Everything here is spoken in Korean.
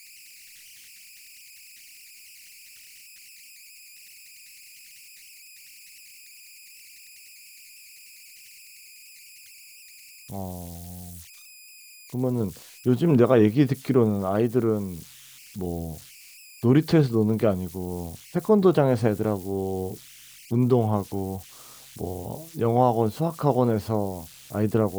어, 그러면은 요즘 내가 얘기 듣기로는 아이들은 뭐 놀이터에서 노는 게 아니고 태권도장에서 애들하고 운동하고 뭐 영어학원, 수학학원에서 아이들하고